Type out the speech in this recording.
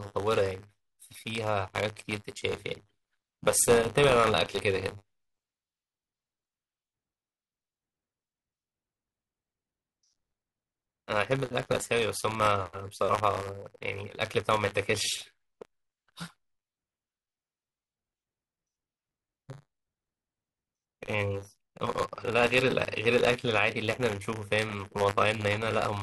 متطورة يعني فيها حاجات كتير تتشاف يعني بس آه، ابتعد عن الاكل كده كده انا بحب الاكل الاسيوي بس هما بصراحة يعني الاكل بتاعهم ما يتاكلش يعني لا غير الأ- غير الاكل العادي اللي احنا بنشوفه فاهم في مطاعمنا هنا لا هم